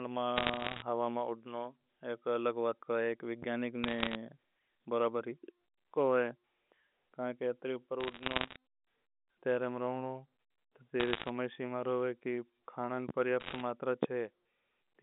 में ह्वा में उधनो एक अलग वाक्यो एक विज्ञानिक। ने भारी कोइ है यात्री ऊपर उधनो तेरे भाधनो उतारे में। समय सीमा रहवे कि खानान की